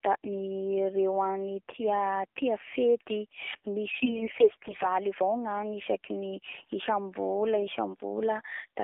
da reo agny tia tia fety misy festival avao gnagny isaky ny isambola isambola da